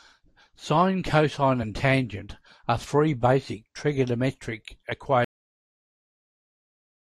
Sine, cosine and tangent are three basic trigonometric equations